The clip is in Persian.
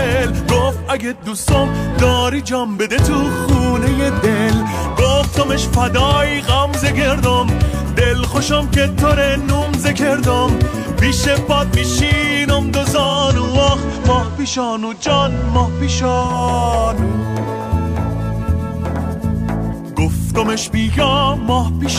گفت اگه دوستم داری جام بده تو خونه دل گفتمش فدای غمز گردم دل خوشم که تره نوم کردم پیش باد میشینم دو زانو آخ ماه پیشانو جان ماه پیشانو گفتمش بیا ماه